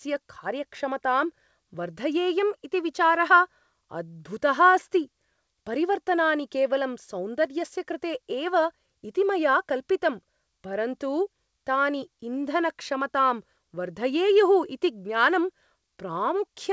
कार्यक्षमतां वर्धयेयम् इति विचारः अद्भुतः अस्ति, परिवर्तनानि केवलं सौन्दर्यस्य कृते एव इति मया कल्पितम्, परन्तु तानि इन्धनक्षमतां वर्धयेयुः इति ज्ञानं प्रामुख्यं